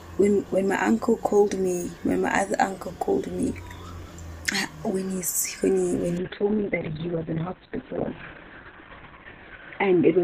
when when my uncle called me when my other uncle called me when he when he when he told me that he was in hospital and it was